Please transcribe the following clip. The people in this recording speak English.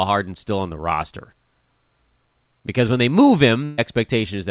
Harden's still on the roster. Because when they move him, the expectation is